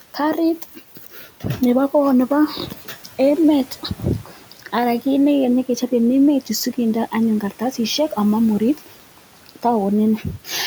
kariit nebo emet anan kiit ne ikenyi kechop ing emet sikinda anyun karatasisiek amamurit taonini.